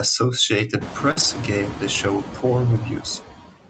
Associated Press gave the show poor reviews.